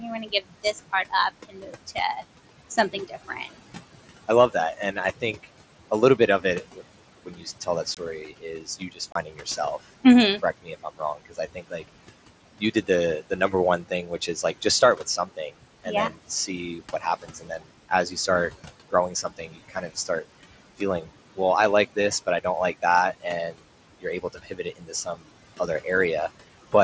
I'm going to give this part up and move to something different. I love that, and I think a little bit of it when you tell that story is you just finding yourself. Mm-hmm. Correct me if I'm wrong, because I think like you did the the number one thing, which is like just start with something and yeah. then see what happens, and then as you start growing something, you kind of start feeling, well, I like this, but I don't like that, and you're able to pivot it into some other area.